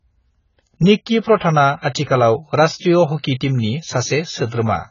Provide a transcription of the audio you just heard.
निक्की प्रधानआ आथिखालाव राष्ट्रीय हकी टीमनि सासे सोद्रोमा।